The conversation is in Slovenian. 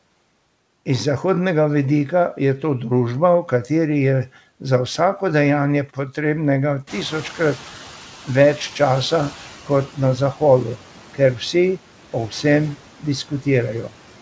Z zahodnega vidika je to družba, v kateri je za vsako dejanje potrebnega tisočkrat več časa kot na zahodu, ker vsi o vsem diskutirajo.